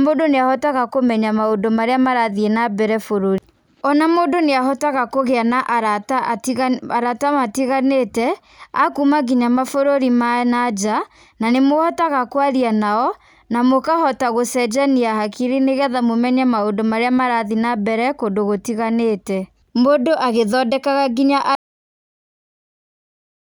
mũndũ nĩ ahotaga kũmenya maũndũ marĩa marathiĩ na mbere bũrũri. Ona mũndũ nĩ ahotaga kũgĩa na arata arata matiganĩte, a kuuma nginya mabũrũri ma na nja, na nĩ mũhũtaga kwaria nao, na mũkahota gũcenjania hakiri nĩ getha mũmenye maũndũ marathi na mbere kũndũ gũtiganĩte. Mũndũ agĩthondekaga nginya gũtiganĩte.